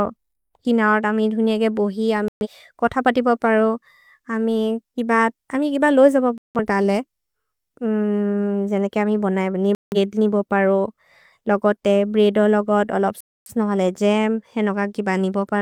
किनत्, अमि धुनिअगे बोहि। अमि कोथ पति बो परो। अमि किबद्, अमि किबद् लोगे जबो तले। जेन्देके अमि बनए बनि, ब्रेद् निबो परो। लगते, ब्रेदो लगत्, ओलोफ् नहले जम्। हेनोक किबद् निबो